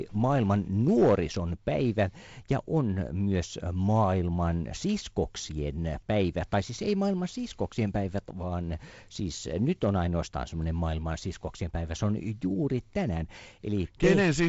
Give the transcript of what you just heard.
maailman nuorison päivä ja on myös maailman siskoksien päivä. Tai siis ei maailman siskoksien päivät, vaan siis nyt on ainoastaan semmoinen maailman siskoksien päivä. Se on juuri tänään. Eli te... Kenen